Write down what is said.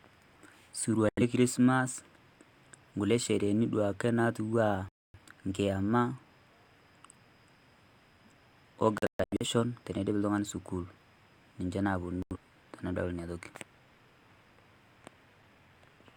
Osirua Krismass, inkulie shereheni duake naatiu enaa enkiama, o graduation teniidip oltung'ani sukuul, ninche naaponu tenadol ena toki.